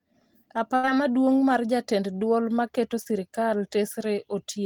Apaya maduong' mar jatend duol ma keto sirikal tesre, Otieno